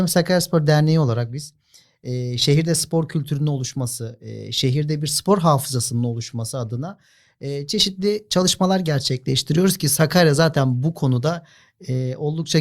Sakaryaspor Derneği olarak biz e, şehirde spor kültürünün oluşması, e, şehirde bir spor hafızasının oluşması adına e, çeşitli çalışmalar gerçekleştiriyoruz ki Sakarya zaten bu konuda e, oldukça